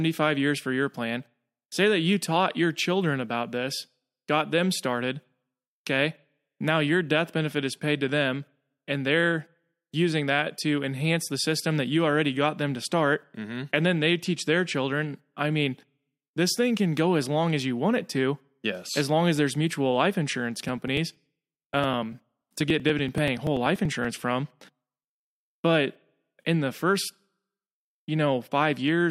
75 years for your plan. Say that you taught your children about this, got them started. Okay. Now your death benefit is paid to them, and they're using that to enhance the system that you already got them to start. Mm-hmm. And then they teach their children. I mean, this thing can go as long as you want it to. Yes. As long as there's mutual life insurance companies. Um, to get dividend paying whole life insurance from. But in the first, you know, five years